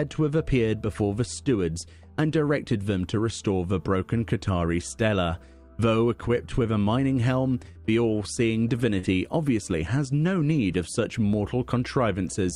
to have appeared before the stewards and directed them to restore the broken Qitari Stella. Though equipped with a mining helm, the all-seeing divinity obviously has no need of such mortal contrivances